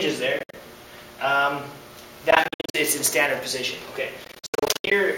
there, um, that means it's in standard position, okay? So here